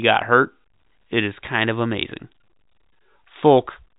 got hurt, it is kind of amazing. Folk